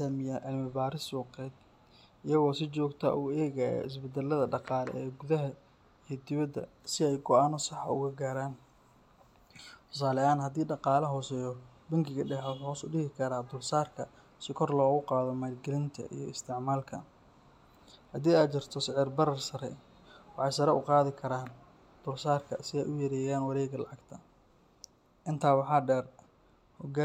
sameeyaan cilmi baaris suuqeed, iyagoo si joogto ah u eegaya isbeddelada dhaqaale ee gudaha iyo dibadda, si ay go'aano sax ah ugu gaaraan. Tusaale ahaan, haddii dhaqaale hooseeyo, bangiga dhexe wuxuu hoos u dhigi karaa dulsaarka si kor loogu qaado maalgelinta iyo isticmaalka. Haddii ay jirto sicir barar sare, waxay sare u qaadi karaan dulsaarka si ay u yareeyaan wareegga lacagta. Intaa waxaa dheer, hoggaanka